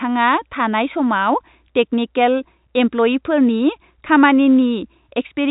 बिथाङा थानाय समाव टेकनिकेल एमप्ल'यिफोरनि खामानिनि